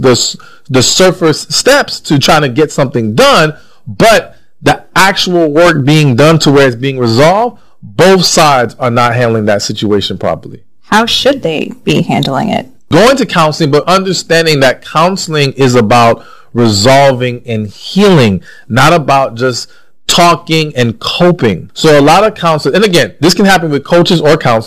the, the surface steps to trying to get something done. But the actual work being done to where it's being resolved, both sides are not handling that situation properly. How should they be handling it? Going to counseling, but understanding that counseling is about resolving and healing, not about just talking and coping. So a lot of counselors, and again, this can happen with coaches or counselors.